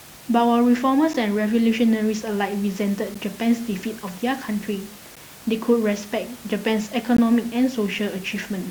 but while reformers and revolutionaries alike resented Japan's defeat of their country they could respect Japan's economic and social achievements